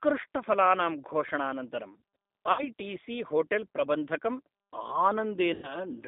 उत्कृष्टफलानां घोषणानन्तरं T C hotel प्रबन्धकं आनंदेन